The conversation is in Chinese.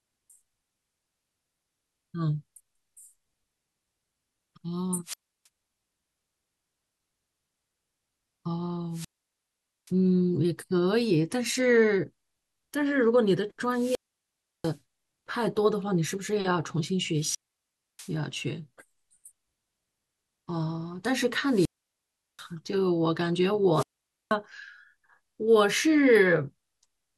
嗯。哦哦，嗯，也可以，但是，但是如果你的专太多的话，你是不是也要重新学要去？哦，但是看就我感觉我我是，